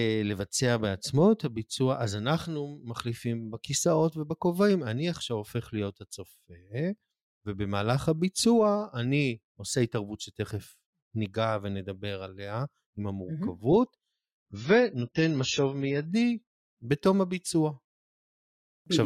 אה, לבצע בעצמו את הביצוע, אז אנחנו מחליפים בכיסאות ובכובעים. אני עכשיו הופך להיות הצופה, ובמהלך הביצוע אני עושה התערבות שתכף ניגע ונדבר עליה עם המורכבות, mm-hmm. ונותן משוב מיידי בתום הביצוע. עכשיו,